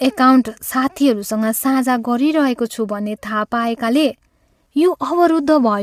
account साथीहरूसँग साझा गरिरहेको छु भन्ने थाहा पाएकाले यो अवरुद्ध भयो